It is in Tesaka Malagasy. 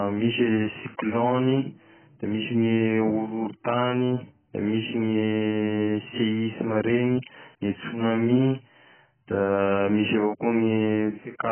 misy e cyclony, da misy gne horohorontany, misy gne seisma regny, gne tsunami, misy avao koa gne